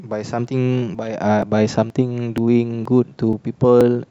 by something by uh by something doing good to people